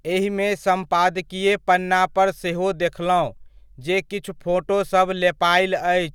ऐहिमे सम्पादकीय पन्नापर सेहो देखलहुॅं जे किछु फोटो सब लेपायल अछि।